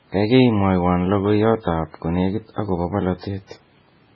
gaigai mwowon logoiyot ab konegit agobo bolotet